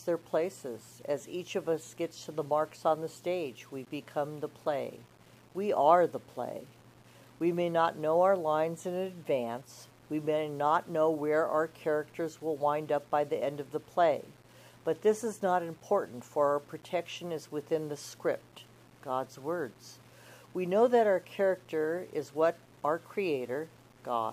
their places, as each of us gets to the marks on the stage, we become the play. We are the play. We may not know our lines in advance. We may not know where our characters will wind up by the end of the play. But this is not important, for our protection is within the script, God's words. We know that our character is what our Creator, God,